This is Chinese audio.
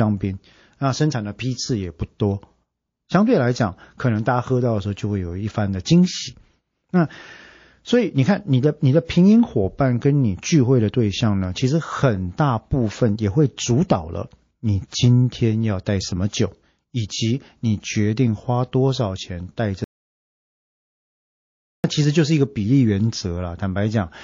香槟，那生产的批次也不多，相对来讲，可能大家喝到的时候就会有一番的惊喜。那所以你看，你的你的平饮伙伴跟你聚会的对象呢，其实很大部分也会主导了你今天要带什么酒，以及你决定花多少钱带这那其实就是一个比例原则啦。坦白讲，